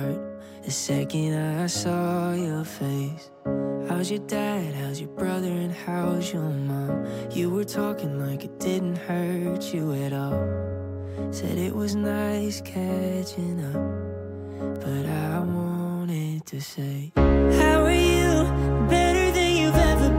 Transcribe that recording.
the second I saw your face. How's your dad? How's your brother? And how's your mom? You were talking like it didn't hurt you at all. Said it was nice catching up, but I wanted to say, How are you?